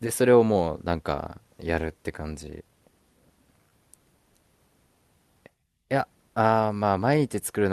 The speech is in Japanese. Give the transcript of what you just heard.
で、それをもうなんかやるって感じ。いや、あーまあ、毎日作る